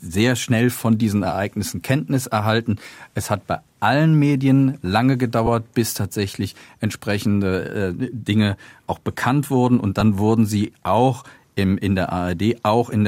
sehr schnell von diesen Ereignissen Kenntnis erhalten. Es hat bei allen Medien lange gedauert, bis tatsächlich entsprechende äh, Dinge auch bekannt wurden und dann wurden sie auch im, in der ARD, auch in